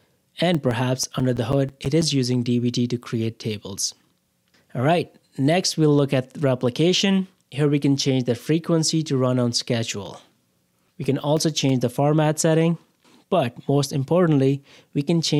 And perhaps under the hood, it is using DBT to create tables. All right, next we'll look at replication here we can change the frequency to run on schedule. We can also change the format setting, but most importantly, we can change